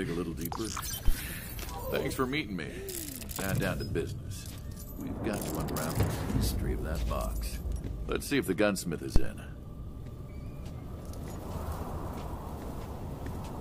a little deeper? Thanks for meeting me. Now down to business. We've got to unravel the mystery of that box. Let's see if the gunsmith is in.